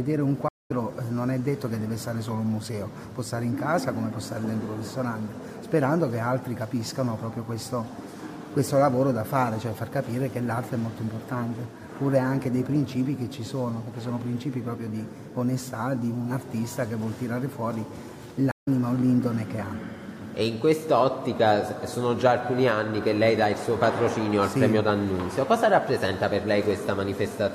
vedere un quadro eh, non è detto che deve stare solo un museo, può stare in casa come può stare dentro un ristorante, sperando che altri capiscano proprio questo, questo lavoro da fare, cioè far capire che l'arte è molto importante pure anche dei principi che ci sono, perché sono principi proprio di onestà di un artista che vuol tirare fuori l'anima o l'indone che ha. E in questa ottica sono già alcuni anni che lei dà il suo patrocinio al sì. premio D'Annunzio. Cosa rappresenta per lei questa manifestazione?